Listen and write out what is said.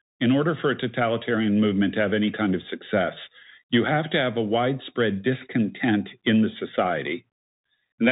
in order for a totalitarian movement to have any kind of success, you have to have a widespread discontent in the society. And